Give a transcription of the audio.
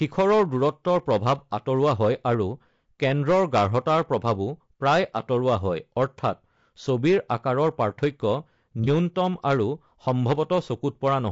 শিখৰৰ দূৰত্বৰ প্ৰভাৱ আঁতৰোৱা হয় আৰু কেন্দ্ৰৰ গাঢ়তাৰ প্ৰভাৱো প্ৰায় আঁতৰোৱা হয়, অৰ্থাৎ ছবিৰ আকাৰৰ পাৰ্থক্য নূন্যতম আৰু সম্ভৱতঃ চকুত পৰা